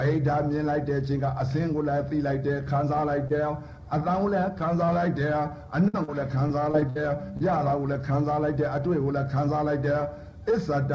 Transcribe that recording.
ိဒါမြင်လိုက်တဲ့အချိန်ကအစင်းကိုလည်းသိလိုက်တယ်ခံစားလိုက်တယ်အတန်ကိုလည်းခံစားလိုက်တယ်အနံ့ကိုလည်းခံစားလိုက်တယ်ရတာကိုလည်းခံစားလိုက်တယ်အတွေ့ကိုလည်းခံစားလိုက်တယ်အစ္ဆတ